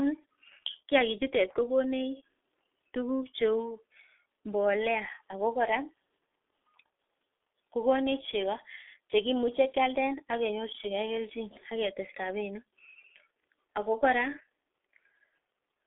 kiagichutet kokonech tukuk cheu mbolea ak kora kokonech cheko, chekimuche kialde ak kenyorchigei keljin ak ketes rapinik. Ako kora